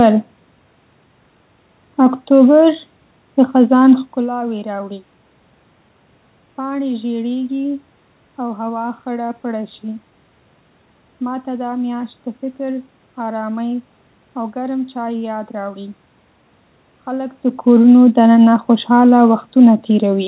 اکتوبر د خزان ښکلاوې راوړي. پاڼې ژیړېږي، او هوا خړه خړه شي. ما ته دا میاشت د فکر، آرامۍ او ګرم چای یاد راوړي. خلک د کورونو دننه خوشحاله وختونه تېروي.